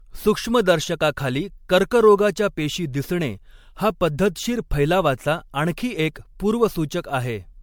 सूक्ष्मदर्शकाखाली कर्करोगाच्या पेशी दिसणे हा पद्धतशीर फैलावाचा आणखी एक पूर्वसूचक आहे.